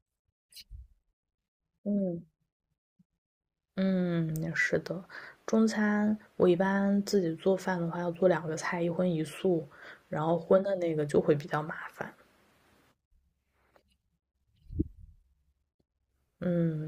嗯。嗯，是的，中餐我一般自己做饭的话，要做两个菜，一荤一素，然后荤的那个就会比较麻烦。嗯，